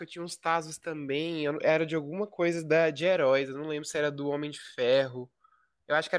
eu tinha uns tazos também, eu- era de alguma coisa da de heróis, eu não lembro se era do Homem de Ferro. Eu acho que